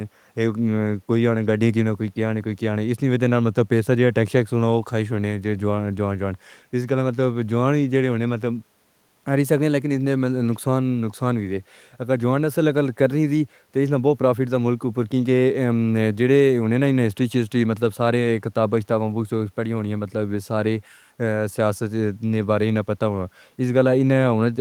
کوئی ان گاڑیوں دی نہ کوئی کیا تے کوئی کیا اس لیے نہ مطلب پیسہ جیسی اوہ خواہش ہونی چاہیے جو جانے اس کل متعہ جانیں جڑی ہونی متعہ آ رہی ہیں لیکن اس نے نقصان نقصان وی دے اگر جواناں توں کرنی تھی تاں اس نے بہت پروفٹ ملک دی جدوجہد نہیں اس طرح مطلب ساریاں کتابیں کتابیں پڑھی ہونی ہیں مطلب ساری سیاست دے بارے وچ پتہ ہونا اس گالہ انہیں